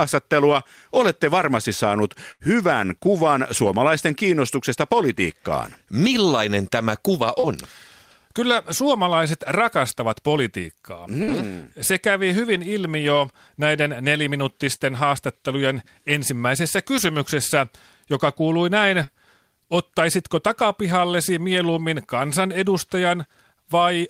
haastattelua, olette varmasti saanut hyvän kuvan suomalaisten kiinnostuksesta politiikkaan. Millainen tämä kuva on? Kyllä suomalaiset rakastavat politiikkaa. Mm. Se kävi hyvin ilmi jo näiden neliminuuttisten haastattelujen ensimmäisessä kysymyksessä, joka kuului näin. Ottaisitko takapihallesi mieluummin kansanedustajan – vai